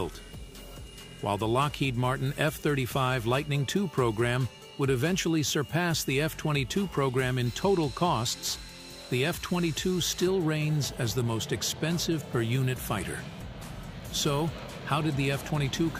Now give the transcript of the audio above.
built while the Lockheed Martin F-35 Lightning II program would eventually surpass the F-22 program in total costs, the F-22 still reigns as the most expensive per-unit fighter. So, how did the F-22